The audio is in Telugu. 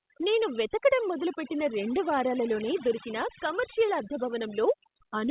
నేను వెతకడం మొదలుపెట్టిన రెండు వారాలలోనే దొరికిన కమర్షియల్ అద్దె భవనంలో